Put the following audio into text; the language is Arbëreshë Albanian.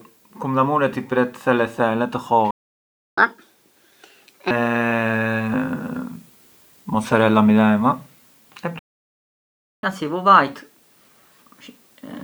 kumdhamuret i pret thele thele të vogla e a mozzarella midhema, e pran si i vu vajt